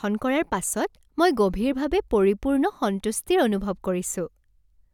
কৰাৰ পাছত মই গভীৰভাৱে পৰিপূৰ্ণ সন্তুষ্টিৰ অনুভৱ কৰিছোঁ।